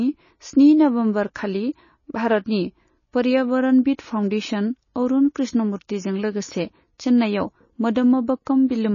स्नि नवंबर खालि भारतनि पर्यावरणविद् फाउंडेशन अरुण कृष्णमुर्तिजों लोगोसे चेन्नईआव मदमबक्कम